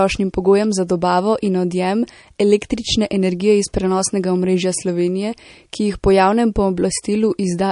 splošnim pogojem za dobavo in odjem električne energije iz prenosnega omrežja Slovenije, ki jih po javnem pooblastilu izda